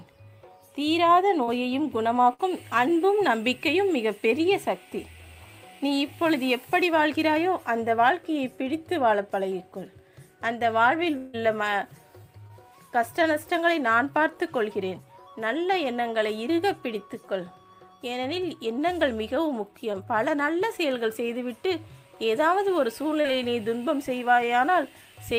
தீராத நோயையும் குணமாக்கும் அன்பும் நம்பிக்கையும் மிகப்பெரிய சக்தி நீ இப்பொழுது எப்படி வாழ்கிறாயோ அந்த வாழ்க்கையை பிடித்து வாழ பழகிக்கொள் அந்த வாழ்வில் உள்ள ம கஷ்ட நஷ்டங்களை நான் பார்த்து கொள்கிறேன் நல்ல எண்ணங்களை இறுக பிடித்துக்கொள் ஏனெனில் எண்ணங்கள் மிகவும் முக்கியம் பல நல்ல செயல்கள் செய்துவிட்டு ஏதாவது ஒரு சூழ்நிலையில் நீ துன்பம் செய்வாயானால்